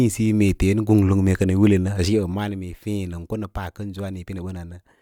siyí mee teen gunglung mee kə nə wili aseɓə ma’a’n feẽ nən ko nə pa kənji ale pə nə ɓə nan na,